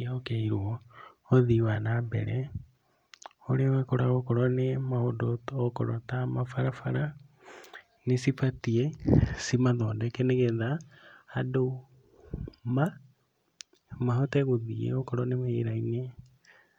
ciĩhokeirwo ũthii wa na mbere, ũrĩa ũkoraga akorwo nĩ maũndũ okorwo ta mabarabara nĩ cibatiĩ, cimathondeke nĩgetha, andũ mahote gũthiĩ okorwo nĩ wĩra-inĩ